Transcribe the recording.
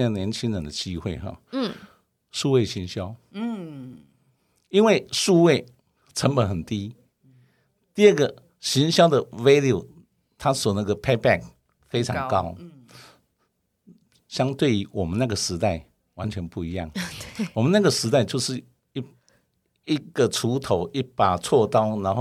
在年轻人的机会哈，嗯，数位行销，嗯，因为数位成本很低。第二个行销的 value，他所那个 payback 非常高，嗯，相对于我们那个时代。完全不一样。我们那个时代就是一一个锄头、一把锉刀，然